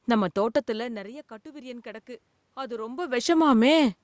நம்ம தோட்டத்தில நிறைய கட்டுவிரியன் கிடக்கு, அது ரொம்ப விஷமாமே?